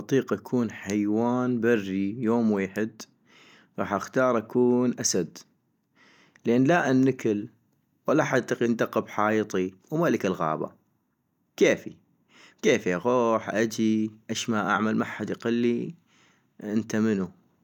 اطيق حيوان بري يوم ويحد، غاح اختار اكون اسد - لان لا انكل ، ولحد يندق بحايطي ، وملك الغابة ، بكيفي ، بكيفي اغوح اجي اش ما اعمل محد يقلي انت منو